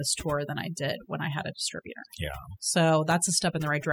this tour than I did when I had a distributor. Yeah. So that's a step in the right